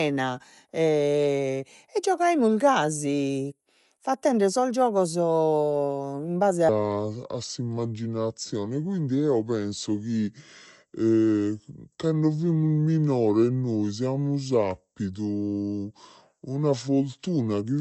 rena e e giogaimus gasi fattende sos giogos in base a s'immagginascione quindi eo penso chi e cando fimus minores nois amus appidu una fortuna chi